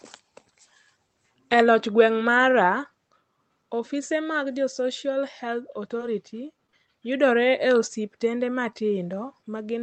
Eloch gweng' mara, ofise mag jo Social Health Authority (SHA) yudore e osiptende matindo, magin